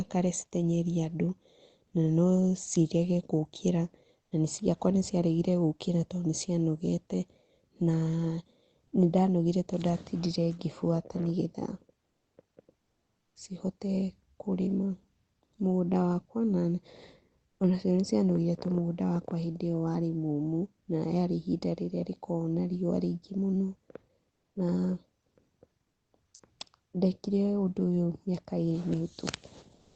cirakare citeng'erie andũ na no cirege gũũkĩra na ciakwa nĩ ciaregire gũũkĩra tondũ nĩ cĩanogete na nĩndanogire tondũ ndatindire ngĩbuata nĩ getha cihote kurĩma mũgũnda wakwa na o nacio nĩcianogire tondũ mũgũnda wakwa hĩndĩ ĩyo warĩ mũũmũ na rĩarĩ ihinda rĩrĩa rĩkoragwo na riũa rĩingĩ mũno na ndekire ũndũ ũyũ mĩaka ĩĩrĩ mũhĩtũku.